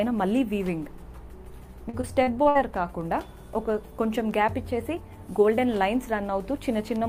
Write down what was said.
మళ్ళీ వీవింగ్ మీకు step border కాకుండా ఒక కొంచెం గ్యాప్ ఇచ్చేసి గోల్డెన్ లైన్స్ రన్ అవుతూ చిన్న చిన్న